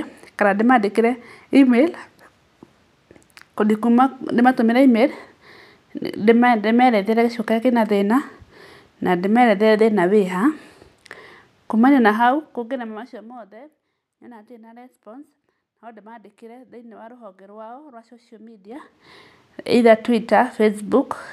kana ndĩmandĩkĩre Email, ndĩmatũmĩre Email ndĩmerethere gĩcigo kĩrĩa kĩ na thĩna, na ndĩmerethere thĩna wĩha. Kumania na hau kũngĩrema macio mothe nyone hatirĩ na response, no ndĩmandĩkĩre thĩ-inĩ wa rũhonge rwao rwa social media, either Twitter, Facebook,